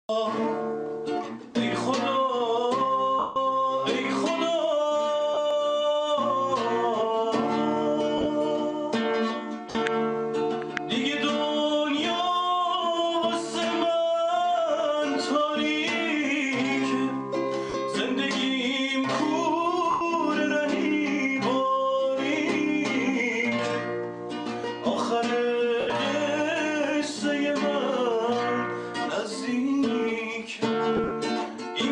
Oh.